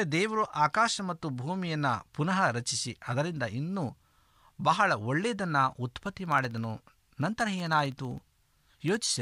ದೇವರು ಆಕಾಶ ಮತ್ತು ಭೂಮಿಯನ್ನು ಪುನಃ ರಚಿಸಿ ಅದರಿಂದ ಇನ್ನೂ ಬಹಳ ಒಳ್ಳೆಯದನ್ನು ಉತ್ಪತ್ತಿ ಮಾಡಿದನು ನಂತರ ಏನಾಯಿತು ಯೋಚಿಸಿರಿ